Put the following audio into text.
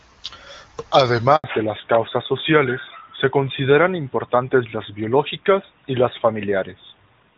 Además de las causas sociales, se consideran importantes las biológicas y las familiares.